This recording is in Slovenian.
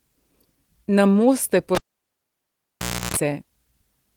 Na most ste